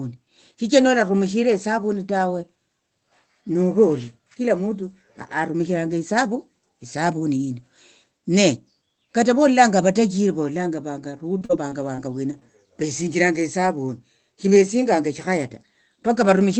shichira nolarumishire esavuni tawe novo orie kila mutu arumishiranga esavu esavuni yino kata vololanga avatachiri vololanga vanga ruto vanga vanga wina vesinjiranga esavuni shivesinganga eshikhaya ta paka varumishire